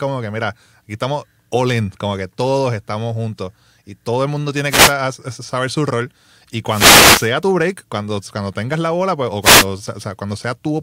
como que, mira, aquí estamos all in, como que todos estamos juntos y todo el mundo tiene que saber su rol y cuando sea tu break, cuando, cuando tengas la bola pues, o cuando, sea, cuando sea tu